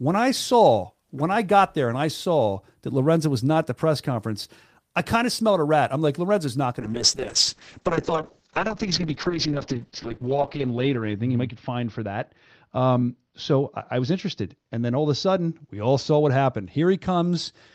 When I saw when I got there and I saw that Lorenzo was not at the press conference, I kind of smelled a rat. I'm like, Lorenzo's not going to miss this. But I thought, I don't think he's going to be crazy enough to, to, like walk in late or anything. He might mm-hmm. get fined for that. Um, so I, I, was interested, and then all of a sudden, we all saw what happened. Here he comes,